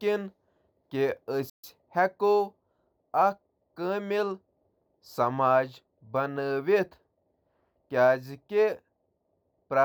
مگر بہتر معاشرٕ خٲطرٕ کوٗشِش